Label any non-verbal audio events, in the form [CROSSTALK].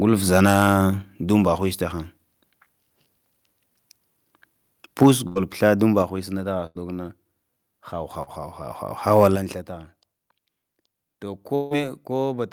gul vuzna da uba hwesh la han [HESITATION] pus gul pla duba hwesh na taha sɗokna, haw haw hawa, lan sza tahan to ko me ko